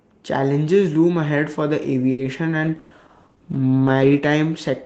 challenges loom ahead for the aviation and maritime